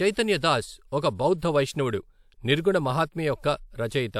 చైతన్య దాస్ ఒక బౌద్ధ వైష్ణవుడు, నిర్గుణ మహాత్మ్య యొక్క రచయిత.